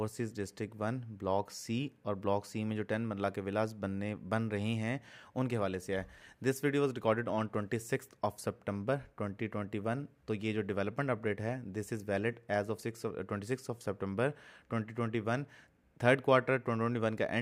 overseas district one block C और block सी में जो टेन मरला के विलाज बनने बन रहे हैं उनके हवाले से है this video was recorded on twenty six of September twenty twenty one तो ये जो डिवेलपमेंट अपडेट है this is valid as of six twenty six of September twenty twenty one third quarter 2021 का